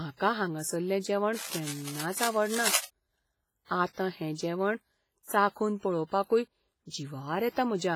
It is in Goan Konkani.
म्हाका हांगासल्ले जेवण केन्नाच आवडना, आतां हें जेवण चाखून पळोवपाकूय जीवार येता म्हज्या.